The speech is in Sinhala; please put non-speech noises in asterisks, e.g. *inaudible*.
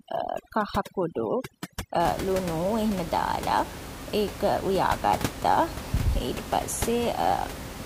කහ කුඩු *hesitation* ලුණු එහෙම දාලා ඒක උයා ගත්තා. ඊට පස්සේ